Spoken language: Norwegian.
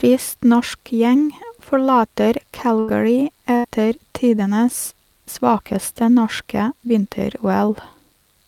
trist norsk gjeng forlater Calgary etter tidenes svakeste norske vinter-OL.